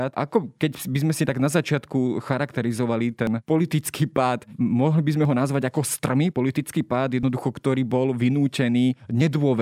Ako keď by sme si tak na začiatku charakterizovali ten politický pád, mohli by sme ho nazvať ako strmý politický pád, jednoducho, ktorý bol vynútený nedôverou,